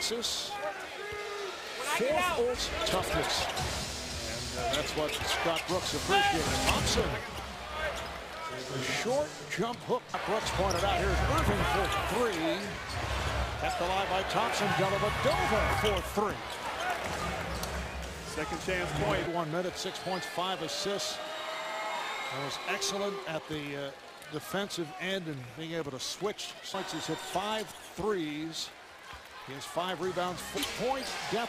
Texas. Fourth toughness. And uh, that's what Scott Brooks appreciated. Thompson. Short jump hook. Brooks pointed out. Here's Irving for three. Kept alive by Thompson. Dellavedova for three. Second chance point. One minute, six points, five assists. That was excellent at the uh, defensive end and being able to switch. Sykes has hit five threes. He has five rebounds, four-point